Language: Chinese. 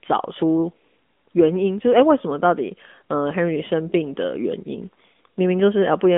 找出原因，就是诶，为什么到底嗯 Henry 生病的原因？明明就是啊，不烟